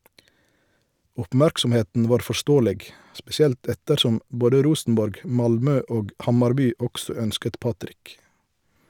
Oppmerksomheten var forståelig , spesielt ettersom både Rosenborg, Malmö og Hammarby også ønsket Patrik.